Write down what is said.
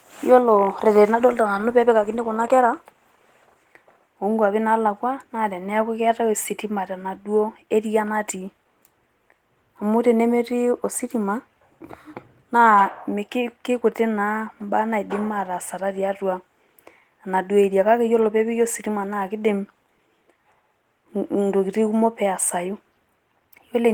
Yiolo irreteni ladolita nanu peyie epikakini kuna kera oo nkuapi naalakua naa teneaku keetai ositima tenaduo area natii. Amu tenemetii naa ositima naa keikutik naa imbaa naidim ataasata tiatua enaduo area. Kake ore pee epiki ositima naa keidim ntokitin kumok pee eesayu. Ore